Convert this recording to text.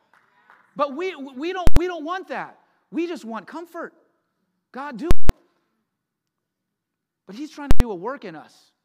But we, we, don't, we don't want that. We just want comfort. God, do But He's trying do a work in us.